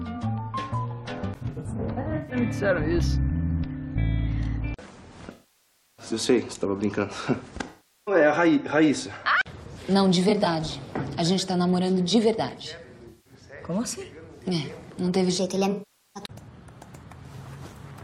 É, já me disseram isso. eu sei, estava brincando. é a Raí Raíssa. Não, de verdade. A gente tá namorando de verdade. Como assim? É, não teve jeito. Ele